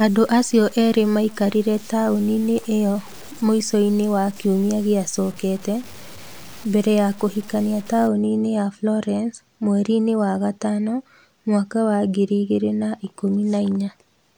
Andũ acio erĩ maikarire taũni-inĩ ĩyo mũico-inĩ wa kiumia gĩacookete. Mbere ya kũhikania taũni-inĩ ya Florence mweri-inĩ wa gatano mwaka wa 2014.